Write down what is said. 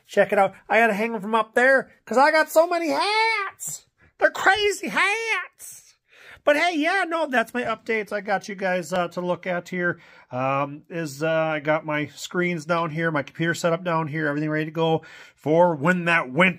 Check it out. I got to hang them from up there because I got so many hats. They're crazy hats. But hey, yeah, no, that's my updates I got you guys uh, to look at here. Um, is uh, I got my screens down here, my computer set up down here, everything ready to go for when that winter